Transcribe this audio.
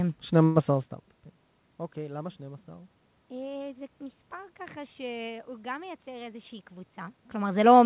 12 סטארט-אפים. אוקיי, למה 12? אה, זה מספר ככה שהוא גם מייצר איזושהי קבוצה. כלומר זה לא